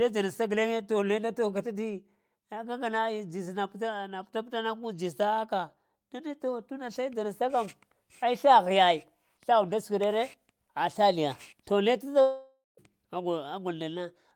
dzanasta guleŋe ne da tawka todiyi akakana dzis na pəta na pəta pəta na gu dzesta aka nace tunda sləe dzanasta kəm ai sləghe ai sləgh dasəkwiɗe ree ah sləɗiya, to təwka a golo ah gol deɗna